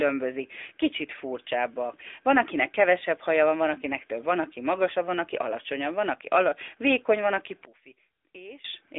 különbözik, kicsit furcsábbak. Van, akinek kevesebb haja van, van, akinek több, van, aki magasabb, van, aki alacsonyabb, van, aki ala- vékony, van, aki pufi és,